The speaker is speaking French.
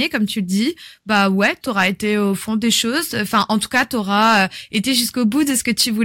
comme tu le dis, bah ouais, t'auras été au fond des choses. Enfin, en tout cas, t'auras été jusqu'au bout de ce que tu voulais